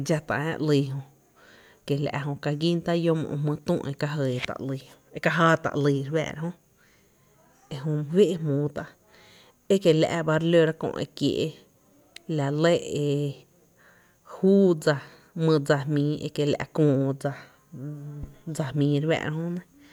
kiela’ jö ka gín tá’ lló’ mó’ jmýý tü e ka jɇɇ tá’ ‘lyy, e ka jáátá’ ‘lii re fⱥⱥ’ra jö ejö my féé’ jmóó tá’, ekiela’ ba re lóra kö’ e kiee’ la lɇ e júú dsa mý dsa jmíí e kiela’ küü dsa mý dsa jmíí re fⱥⱥ’ra jö nɇ.